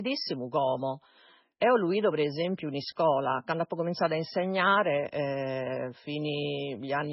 como, eo lu 'ido pre esempiu in iscola, cando apo cominzadu a insegnare fin gli anni